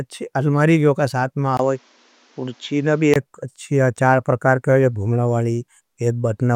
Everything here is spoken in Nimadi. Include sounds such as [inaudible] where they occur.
अलमारी योगा साथ मा आओय़। उड़ची नभी एक चार प्रकार का शैंग, [hesitation] भूमना वाली, एद बटना